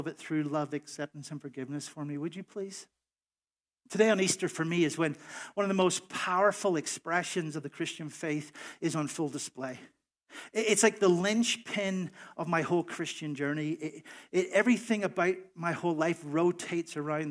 of it through love, acceptance, and forgiveness for me, would you please? Today on Easter, for me, is when one of the most powerful expressions of the Christian faith is on full display. It's like the linchpin of my whole Christian journey. It, it, everything about my whole life rotates around